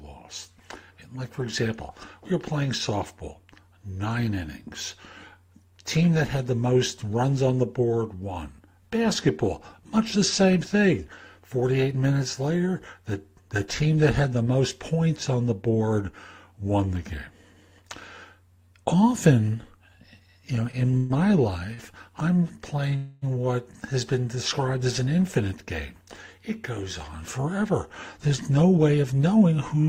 lost. Like, for example, we were playing softball, nine innings. Team that had the most runs on the board won. Basketball, much the same thing. 48 minutes later, the, the team that had the most points on the board won the game. Often, you know, in my life, I'm playing what has been described as an infinite game. It goes on forever. There's no way of knowing who